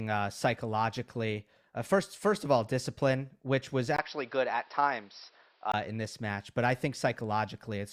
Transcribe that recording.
uh, psychologically. Uh, first, first of all, discipline, which was actually good at times uh, in this match, but I think psychologically, it's